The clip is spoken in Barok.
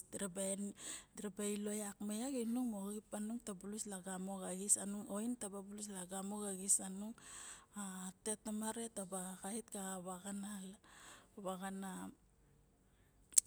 derebe ilo yak me mo inung nu xip tanung lagamo xa xis sanung oin taba bulus lagamo xa xis sanung a tet tomare taba xait ka vaxana